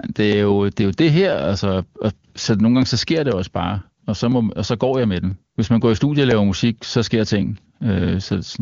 mand, det er jo det, er jo det her. Altså, og, så nogle gange, så sker det også bare, og så, må, og så går jeg med den. Hvis man går i studiet og laver musik, så sker ting. Øh, så sådan,